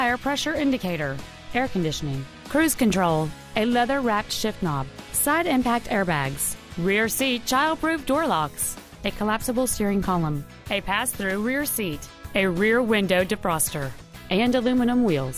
tire pressure indicator, air conditioning, cruise control, a leather-wrapped shift knob, side impact airbags, rear seat child-proof door locks, a collapsible steering column, a pass-through rear seat, a rear window defroster, and aluminum wheels.